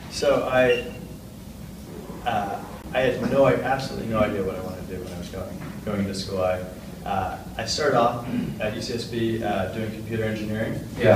So I uh, I had no, absolutely no idea what I wanted to do when I was going going into school. I uh, I started off at UCSB uh, doing computer engineering, yeah.